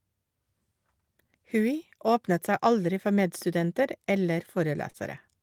Hui åpnet seg aldri for medstudenter eller forelesere.